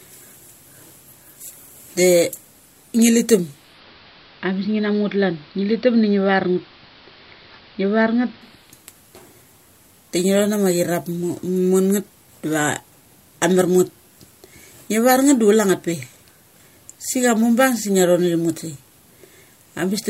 de ngi litum. Abes ngi mungeth klan. Ngi litum da ngi var ngeth. Ngi var nget da ngi thon ama irap ma mun ngeth di va a marma nget. Ngi var nget da chule ngeth pe. Si ngia mubang sa ngia thon ithum ngeth sai. Ambes ti